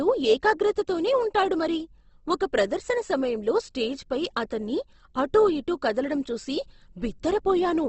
ఏకాగ్రతతోనే ఉంటాడు మరి, ఒక ప్రదర్శన సమయంలో స్టేజ్ పై అతన్ని అటుఇటు కదలటం చూసి బిత్తరపోయాను.